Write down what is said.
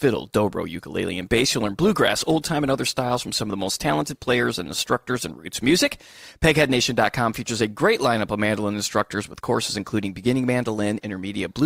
fiddle, dobro, ukulele, and bass. You'll learn bluegrass, old time, and other styles from some of the most talented players and instructors in roots music. PegheadNation.com features a great lineup of mandolin instructors with courses including beginning mandolin, intermediate